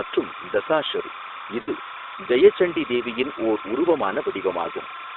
மற்றும் தஸாஷரு, இது ஜெயசண்டி தேவியின் ஒரு உருவமான வடிவமாகும்,